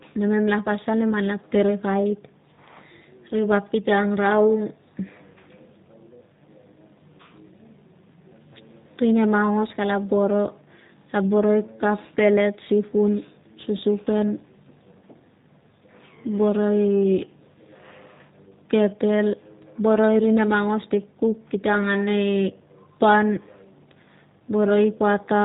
na mem la pasal namem la tere pait rivap kite angraung ri ve nem aingos kila boro la boro i kap petel sifun susupen boro i ketel boro iri nem aingos ti cook kite angan nei pan boro i pata